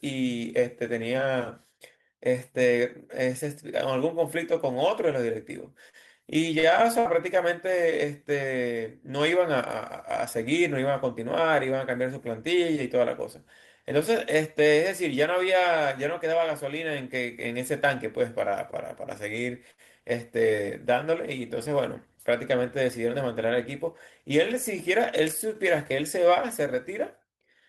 y este, tenía este, ese est- en algún conflicto con otro de los directivos. Y ya, o sea, prácticamente este, no iban a, a- a seguir, no iban a continuar, iban a cambiar su plantilla y toda la cosa. Entonces, este, es decir, ya no había, ya no quedaba gasolina en que, en ese tanque, pues, para, para, para seguir este, dándole. Y entonces, bueno, prácticamente decidieron desmantelar el equipo. Y él, siquiera, él si supieras que él se va, se retira